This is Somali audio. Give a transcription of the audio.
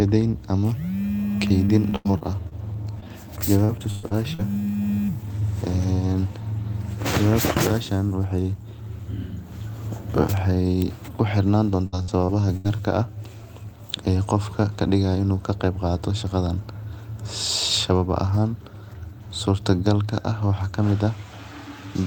warshaden ama kedindogor ah jawabta su asha ee waxee ku xirnan donta sawabaha gar ka ah ee qofka kadigayo in u ka qeb qato shaqadan sababa ahan surta galka ah waxaa kamiid ah